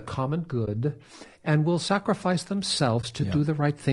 common good and will sacrifice themselves to yeah. do the right thing